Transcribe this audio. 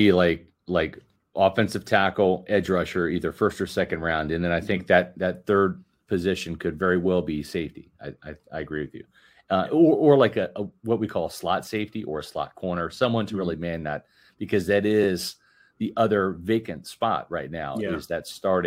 me like like offensive tackle, edge rusher, either first or second round, and then I think that that third position could very well be safety. I I, I agree with you, uh, or or like a, a, what we call slot safety or a slot corner, someone to mm-hmm. really man that because that is the other vacant spot right now yeah. is that starting